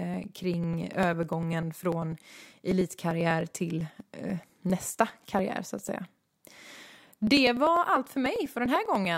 eh, kring övergången från elitkarriär till eh, nästa karriär, så att säga. Det var allt för mig för den här gången.